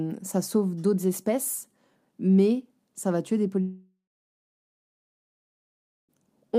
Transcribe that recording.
ça sauve d'autres espèces, mais ça va tuer des